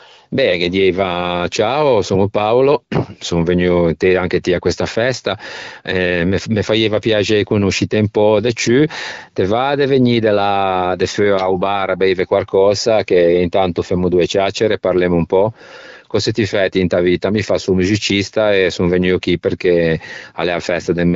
Beh ghe dieiva ciao son o Paolo son vegnuo t'ê anche ti à questa festa eh me faieiva piaxei conoscite un pö de ciù te va de vegnî de là de feua a-o bar à beive quarcösa e intanto femmo doe ciaccere, parlemmo un pö? Cöse ti fæ ti inta vitta? Mi fasso o muxicista e son vegnuo chì perché a l'é a festa de un